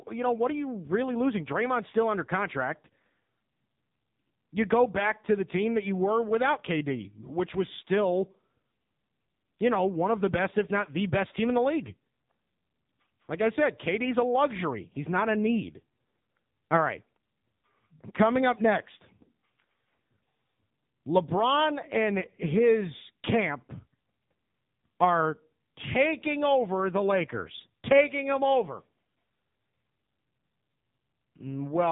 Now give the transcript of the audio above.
you know, what are you really losing? Draymond's still under contract. You go back to the team that you were without KD, which was still, you know, one of the best, if not the best team in the league. Like I said, KD's a luxury. He's not a need. All right. Coming up next, LeBron and his camp are taking over the Lakers, taking them over. Mm,